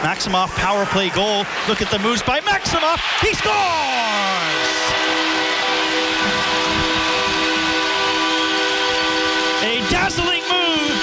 Maksimov power play goal. Look at the moves by Maksimov. He scores! A dazzling move.